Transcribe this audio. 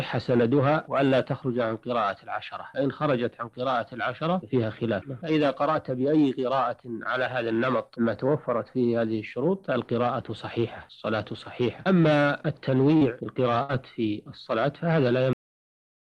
سندها وأن لا تخرج عن قراءة العشرة فإن خرجت عن قراءة العشرة فيها خلاف فإذا قرأت بأي قراءة على هذا النمط ما توفرت فيه هذه الشروط فالقراءة صحيحة الصلاة صحيحة أما التنويع في القراءات في الصلاة فهذا لا